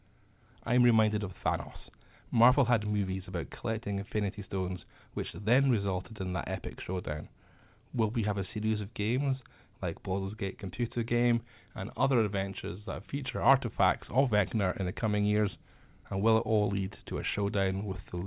I'm reminded of Thanos. Marvel had movies about collecting Infinity Stones, which then resulted in that epic showdown. Will we have a series of games like Baldur's Gate computer game and other adventures that feature artifacts of Vecna in the coming years? And will it all lead to a showdown with the